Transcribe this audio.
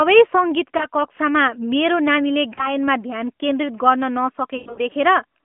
सङ्गीतका कक्षामा मेरो नानीले गायनमा ध्यान केन्द्रित गर्न नसकेको देखेर